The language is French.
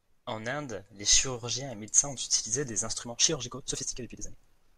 En Inde, les chirurgiens et médecins ont utilisé des instruments chirurgicaux sophistiqués depuis l'Antiquité.